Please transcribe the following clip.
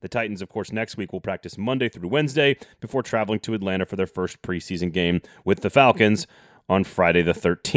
The Titans, of course, next week will practice Monday through Wednesday before traveling to Atlanta for their first preseason game with the Falcons on Friday the